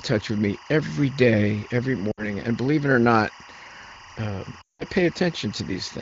touch with me every day, every morning. And believe it or not, uh, pay attention to these